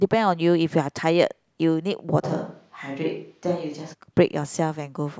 depend on you if you are tired you need water hydrate then you just break yourself and go for